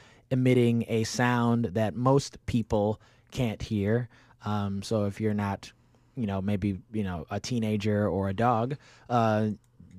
emitting a sound that most people can't hear. Um, so if you're not, you know, maybe you know a teenager or a dog, uh,